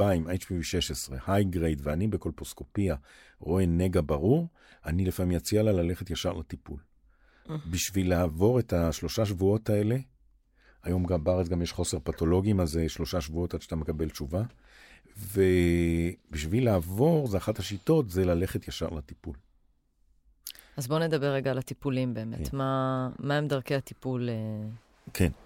באה עם HPV 16, היי גרייד, ואני בקולפוסקופיה רואה נגע ברור, אני לפעמים אציע לה ללכת ישר לטיפול. בשביל לעבור את השלושה שבועות האלה, היום גם בארץ גם יש חוסר פתולוגים, אז זה אה, שלושה שבועות עד שאתה מקבל תשובה. ובשביל לעבור, זה אחת השיטות, זה ללכת ישר לטיפול. אז בואו נדבר רגע על הטיפולים באמת. כן. מה, מה הם דרכי הטיפול אה, כן,